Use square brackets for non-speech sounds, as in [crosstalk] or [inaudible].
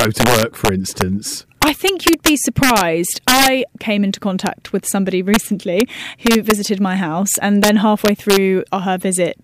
go to work, for instance. I think you'd be surprised. I came into contact with somebody [laughs] recently who visited my house and then halfway through uh, her visit